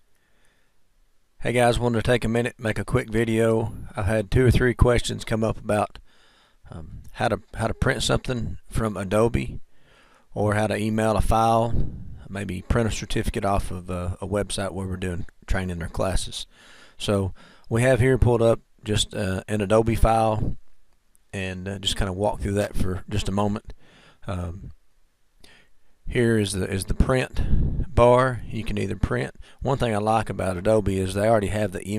Hey guys, wanted to take a minute, make a quick video. I've had two or three questions come up about um, how to how to print something from Adobe, or how to email a file, maybe print a certificate off of a, a website where we're doing training or classes. So we have here pulled up just uh, an Adobe file, and uh, just kind of walk through that for just a moment. Um, here is the is the print bar, you can either print. One thing I like about Adobe is they already have the